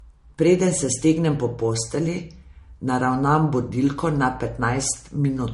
Preden se stegnem po postelji, naravnam budilko na petnajst minut.